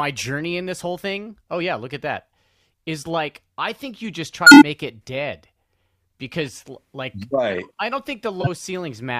journey in this whole thing. Oh yeah, look at that. Is like I think you just try to make it dead because like right. I don't think the low ceilings